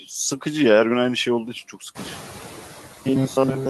sıkıcı ya. Her gün aynı şey olduğu için çok sıkıcı. Yeni insan da göremiyorsun.